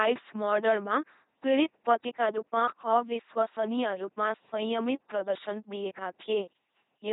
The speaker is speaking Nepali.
वाइफ्स मर्डरमा पीडित पतिका रूपमा अविश्वसनीय रूपमा संयमित प्रदर्शन दिएका थिए,